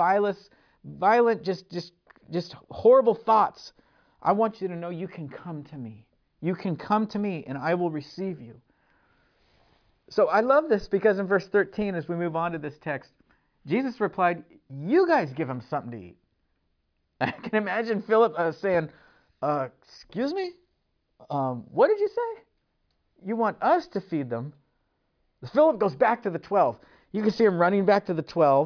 vilest, violent, just, just, just horrible thoughts. I want you to know you can come to me. You can come to me and I will receive you. So I love this because in verse 13, as we move on to this text, Jesus replied, You guys give him something to eat. I can imagine Philip uh, saying, uh, Excuse me? Um, what did you say? You want us to feed them? Philip goes back to the 12. You can see him running back to the 12.